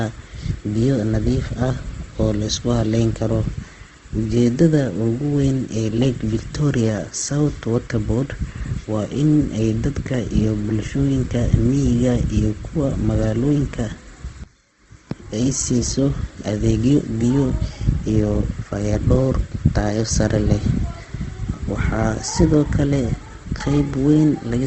biyo nadiif ah oo la isku halleyn karo. Ujeedada ugu weyn ee Lake Victoria South Water Board waa in ay dadka iyo bulshooyinka miyiga iyo magaalooyinka ay siiso adeegyo biyo iyo fayadhowr tayo sare leh. Waxaa sidoo kale qeyb weyn laga